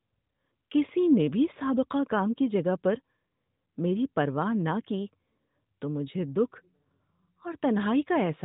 کسی نے بھی سابقہ کام کی جگہ پر میری پرواہ نہ کی تو مجھے دکھ اور تنہائی کا